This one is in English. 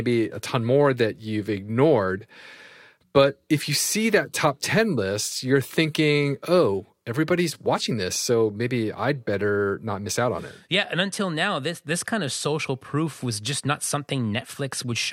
maybe a ton more that you've ignored. But if you see that top 10 list, you're thinking, oh, everybody's watching this, so maybe I'd better not miss out on it. Yeah, and until now, this this kind of social proof was just not something Netflix would